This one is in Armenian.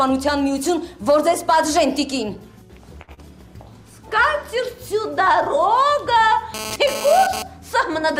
պաշտպանության միություն, որ ձեզ պատժեն տիկին։ Скатертью дорога, тыкус,